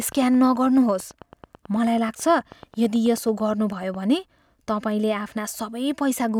Scan नगर्नुहोस्। मलाई लाग्छ, यदि यसो गर्नुभयो भने, तपाईँले आफ्ना सबै पैसा